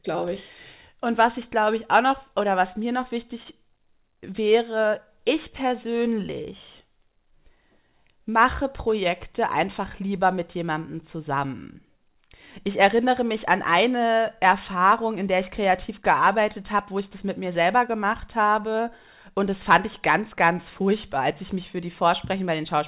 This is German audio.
glaube ich. Und was ich glaube ich auch noch, oder was mir noch wichtig wäre, ich persönlich mache Projekte einfach lieber mit jemandem zusammen. Ich erinnere mich an eine Erfahrung, in der ich kreativ gearbeitet habe, wo ich das mit mir selber gemacht habe. Und das fand ich ganz, ganz furchtbar, als ich mich für die Vorsprechen bei den